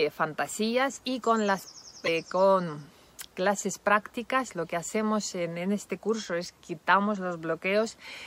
fantasías y con las... Eh, con clases prácticas lo que hacemos en, este curso es quitamos los bloqueos